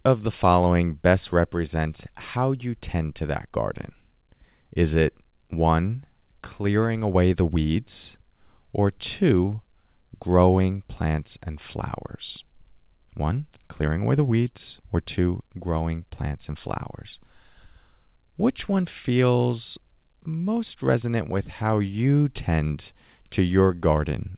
of the following best represents how you tend to that garden? Is it one, clearing away the weeds, or two, growing plants and flowers? One, clearing away the weeds, or two, growing plants and flowers. Which one feels most resonant with how you tend to your garden